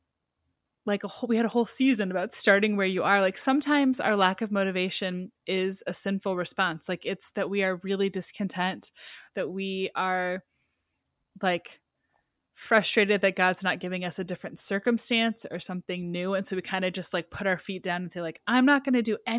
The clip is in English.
like a whole we had a whole season about starting where you are like sometimes our lack of motivation is a sinful response like it's that we are really discontent that we are like frustrated that God's not giving us a different circumstance or something new. And so we kind of just like put our feet down and say, like, I'm not going to do